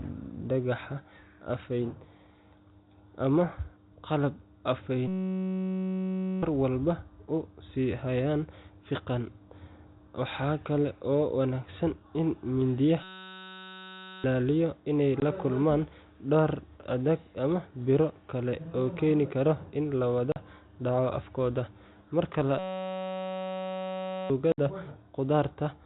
dhagax afeyn whetstone ama qalab afeyn mar walba u sii hayaan fiiqan. Waxa kale oo wanaagsan in mindiyaha ilaaliyo inay la kulmaan dhar adag ama biro kale oo keeni kara in la dhaawaco afkooda. Marka la suugada khudradda,